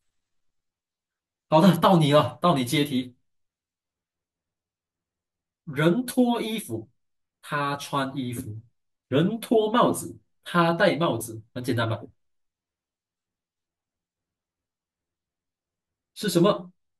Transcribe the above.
好的，到你了，到你接题。人脱衣服，他穿衣服；人脱帽子，他戴帽子。很简单吧？是什么？